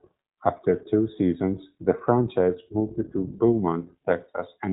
After two seasons, the franchise moved to Beaumont, Texas, and